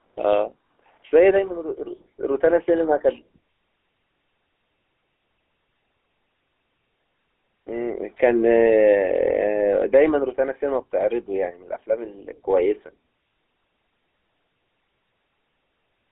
اه بس هي دايما رو- رو- روتانا سينما كان مم، كان آه، آه، دايما روتانا سينما بتعرضه يعني من الافلام الكويسه